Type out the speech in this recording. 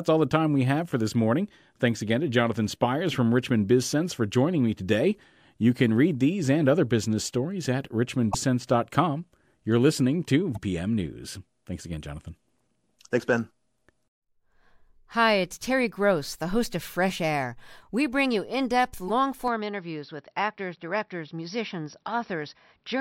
all the time we have for this morning. Thanks again to Jonathan Spiers from Richmond Biz Sense for joining me today. You can read these and other business stories at richmondbizsense.com. You're listening to VPM News. Thanks again, Jonathan. Thanks, Ben. Hi, it's Terry Gross, the host of Fresh Air. We bring you in depth, long form interviews with actors, directors, musicians, authors,